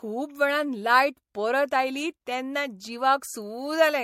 खूब वेळान लायट परत आयली तेन्ना जिवाक सू जालें.